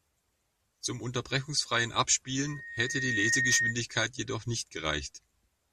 Zum unterbrechungsfreien Abspielen hätte die Lesegeschwindigkeit jedoch nicht gereicht.